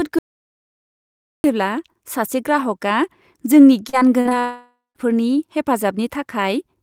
जेब्ला सासे ग्राहकआ जोंनि गियानगोनां मावसाफोरनि हेफाजाबनि थाखाय